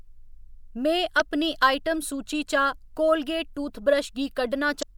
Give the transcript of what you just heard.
में अपनी आइटम सूची चा कोलगेट टूथब्रश गी कड्ढना